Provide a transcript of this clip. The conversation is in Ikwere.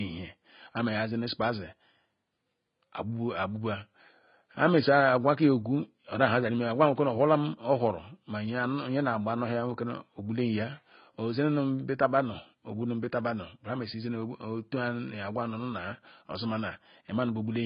ehihie meh ayi zere pah hazi Ahame sah agwu kem agwu oza nhezia rhu-imeh agwa ni keh ohuolam ohuuto mah ngeh ye na gba anob ohia ogbulem hia ozerunum bila badu nbara izenem agwanu gina hmah nu weh gbulem